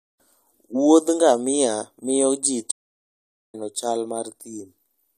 Wuoth gamia miyo ji neno chal mar thim